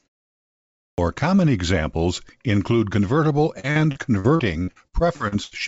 More common examples include convertible and converting preference